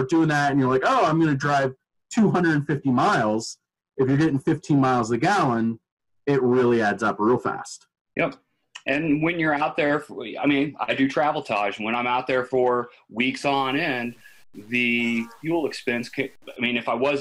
doing that and you're like oh i'm going to drive 250 miles if you're getting 15 miles a gallon it really adds up real fast yep and when you're out there for, i mean i do travel taj when i'm out there for weeks on end the fuel expense i mean if i wasn't